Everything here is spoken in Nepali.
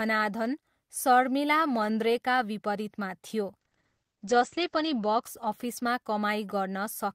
धना धन शर्मिला मन्द्रेका विपरीतमा थियो, जसले पनि बक्स अफिसमा कमाइ गर्न